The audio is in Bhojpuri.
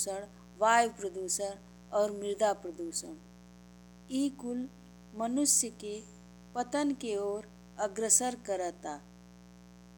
वायु प्रदूषण, और मृदा प्रदूषण। ए कुल मनुष्य के पतन के ओर अग्रसर करता।